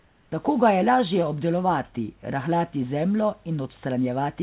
Tako ga je lažje obdelovati, rahljati zemljo in odstranjevati